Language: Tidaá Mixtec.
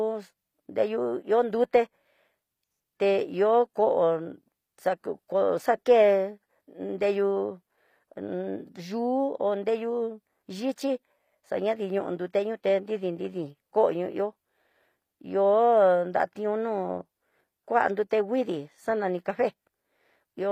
deyu ihó ndute te ihó koo xaku koo xaké, nreyu yúu o nreyu yixhi xañadión ñuté yuté nridii koño ihó, ihó nratiuno kuan nrute nguidii xanani cafe